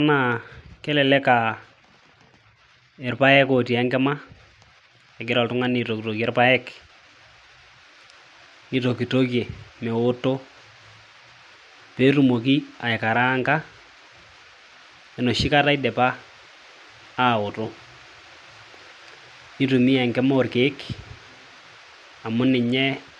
naa kelelek a irpaek lotii enkima, egira oltung'ani aitokitokie irpaek, nitokitokie meoto pee eumoki aikaraanka enoshi kata idipa aoto. Nitumia enkima orkeek amu ninye